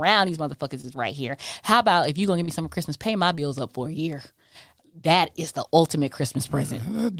around, these motherfuckers is right here. How about if you're gonna give me some Christmas, pay my bills up for a year. That is the ultimate Christmas present. Uh,